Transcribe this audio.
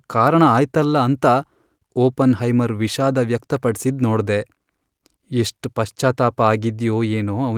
ಕಾರಣ ಆಯ್ತಲ್ಲ ಅಂತ ಓಪನ್ಹೈಮರ್ ವಿಷಾದ ವ್ಯಕ್ತಪಡ್ಸಿದ್ ನೋಡ್ದೆ, ಎಷ್ಟ್ ಪಶ್ಚಾತ್ತಾಪ ಆಗಿದ್ಯೋ ಏನೋ